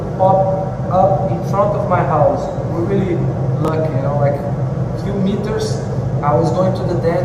popped up in front of my house. We're really lucky, you know, like a few meters. I was going to the